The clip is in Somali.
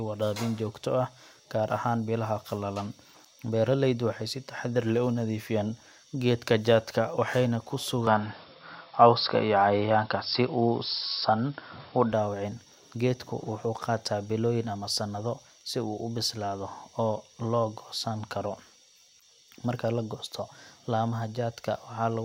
waraabin joogto ah, gaar ahaan bilaha qalalan. Beeraleydu waxay si taxaddar leh u nadiifiyaan geedaha jaadka, waxayna ka sugaan cawska iyo cayayaanka si uusan u dhaawicin. Geedku wuxuu qaataa bilooyin ama sannado si uu u bislaado oo la goosan karo. Marka la goosto, laamaha jaadka waxaa lagu